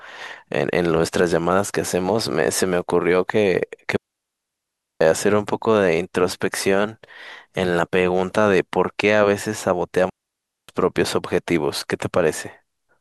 en, en nuestras llamadas que hacemos, me, se me ocurrió que, que eh, hacer un poco de introspección en la pregunta de por qué a veces saboteamos propios objetivos. ¿Qué te parece?